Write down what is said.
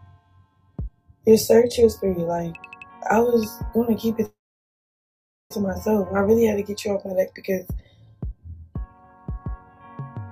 your search history, like, I was going to keep it to myself. I really had to get you off my neck because